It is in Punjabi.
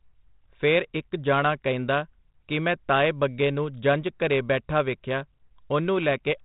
ਫੇਰ ਇੱਕ ਜਾਣਾ ਕਹਿੰਦਾ ਕਿ ਮੈਂ ਤਾਏ ਬੱਗੇ ਨੂੰ ਜੰਝ ਘਰੇ ਬੈਠਾ ਵੇਖਿਆ, ਉਹਨੂੰ ਲੈਕੇ